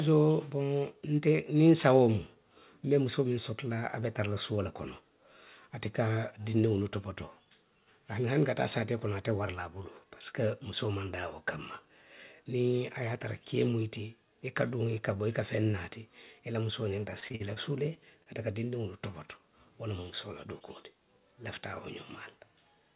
boŋ, nte. niŋ nsawoo, mu, nbe musoo miŋ soto la a be tara la suo kono; ate ka dindiŋolu topotoo; hani, hani ka taa saatee kono ate wara la a bulu parisiko musoo naata wo le kanma. Niŋ a ye a tara kee mu i ti i ka duŋ, i ka bo. i ka feŋ naati. i la musoo ňanta sii la suu le a ka dindiŋolu topotoo wo lemu musoo la dookuo ti. Nlafita a wo ňoŋ maa le la,.